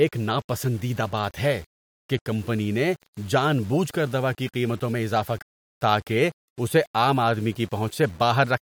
ایک ناپسندیدہ بات ہے کہ کمپنی نے جان بوجھ کر دوا کی قیمتوں میں اضافہ تاکہ اسے عام آدمی کی پہنچ سے باہر رکھا